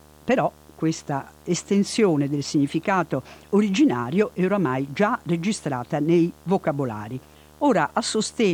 però questa estensione del significato originario è oramai già registrata nei vocabolari. Ora, a sostegno